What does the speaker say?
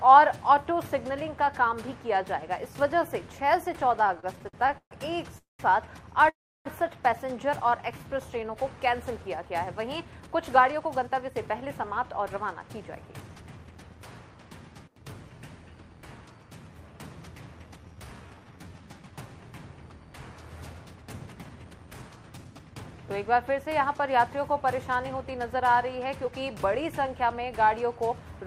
और auto signalling का काम भी किया जाएगा इस वजह से 6 से 14 अगस्त तक एक साथ अड़सठ पैसेंजर और एक्सप्रेस ट्रेनों को कैंसिल किया गया है वहीं कुछ गाड़ियों को गंतव्य से पहले समाप्त और रवाना की जाएगी तो एक बार फिर से यहां पर यात्रियों को परेशानी होती नजर आ रही है क्योंकि बड़ी संख्या में गाड़ियों को